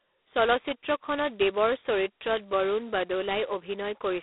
চলচ্চিত্ৰখনত দেৱৰ চৰিত্ৰত বৰুণ বদোলাই অভিনয়